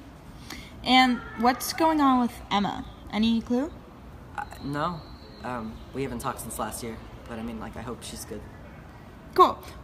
and what's going on with Emma? Any clue? Uh, no. Um, we haven't talked since last year, but I mean, like, I hope she's good. Cool.